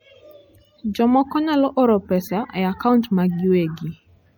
Jomoko nyalo oro pesa e akaunt maggi giwegi.